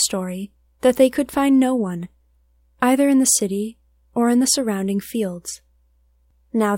story that they could find no one, either in the city or in the surrounding fields. Now